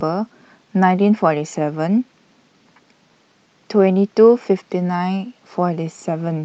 nineteen forty seven twenty two fifty nine forty seven